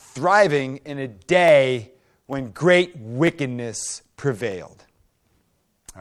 thriving in a day when great wickedness prevailed. All